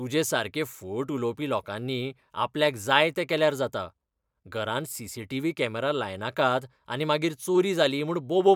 तुजे सारकें फट उलोवपी लोकांनी आपल्याक जाय तें केल्यार जाता, घरांत सी.सी.टी.व्ही. कॅमेरा लायनाकात आनी मागीर चोरी जाली म्हूण बोबो